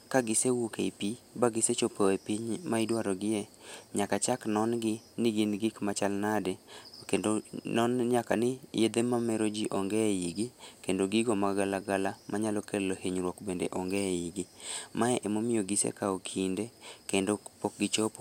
Kagisewuok ei pii ba gisechopo e piny ma idwarogie, nyaka chak non gi ni gin gik machal nade, kedo non nyaka ni yedhe mamero jii onge eyigi, kendo gigo magalagala manyalo kelo hinyruok bende onge eyigi. Mae emomiyo gisekawo kinde, kendo pok gichopo,